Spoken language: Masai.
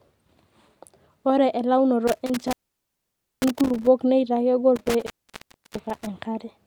ore elaunoto neitaa kegol enkare